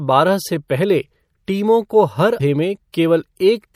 बारह से पहले, टीमों को हर आधे में केवल एक